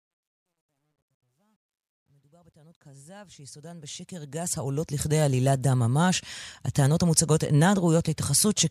כל שכן את האמור בכתבה. המדובר בטענות כזב שיסודן בשקר גס העולות לכדי עלילת דם ממש. הטענות המוצגות אינן ראויות להתייחסות,